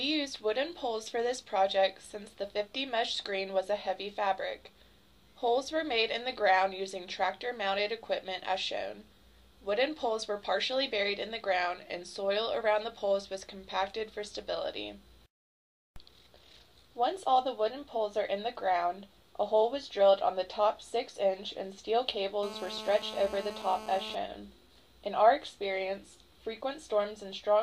used wooden poles for this project since the 50 mesh screen was a heavy fabric. Holes were made in the ground using tractor mounted equipment as shown. Wooden poles were partially buried in the ground and soil around the poles was compacted for stability. Once all the wooden poles are in the ground, a hole was drilled on the top 6 inch and steel cables were stretched over the top as shown. In our experience, frequent storms and strong